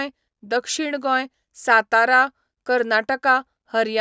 दक्षिण गोंय, सातारा, कर्नाटका, हरयाणा.